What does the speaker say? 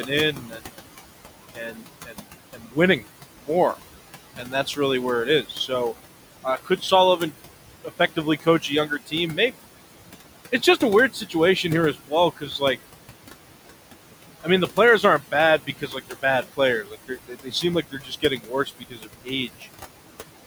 in and and and and winning more, and that's really where it is. So, uh, could Sullivan effectively coach a younger team? Maybe. It's just a weird situation here as well, because like, I mean, the players aren't bad because like they're bad players. Like they they seem like they're just getting worse because of age,